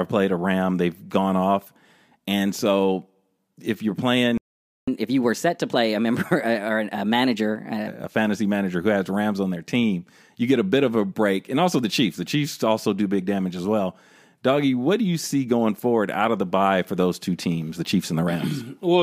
I've played a Ram, they've gone off. And so if you're playing, if you were set to play a member or a manager, a fantasy manager who has Rams on their team, you get a bit of a break. And also the Chiefs. The Chiefs also do big damage as well. Doggy, what do you see going forward out of the buy for those two teams, the Chiefs and the Rams? Well,